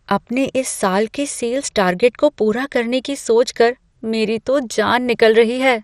अपने इस साल के सेल्स टारगेट को पूरा करने की सोचकर मेरी तो जान निकल रही है।